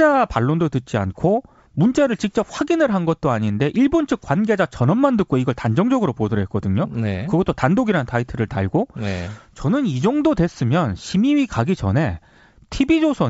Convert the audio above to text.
반론도 듣지 않고 문자를 직접 확인을 한 것도 아닌데 일본 측 관계자 전원만 듣고 이걸 단정적으로 보도를 했거든요. 네. 그것도 단독이라는 타이틀을 달고 네. 저는 이 정도 됐으면 심의위 가기 전에 TV조선이